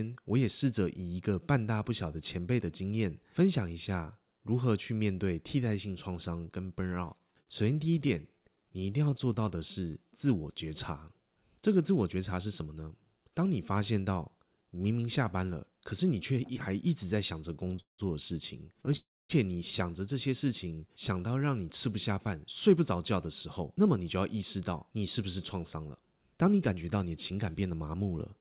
我也试着以一个半大不小的前辈的经验，分享一下如何去面对替代性创伤跟 burn out。首先，第一点。你一定要做到的是自我觉察。这个自我觉察是什么呢？当你发现到你明明下班了，可是你却一还一直在想着工作的事情，而且你想着这些事情，想到让你吃不下饭、睡不着觉的时候，那么你就要意识到你是不是创伤了。当你感觉到你的情感变得麻木了，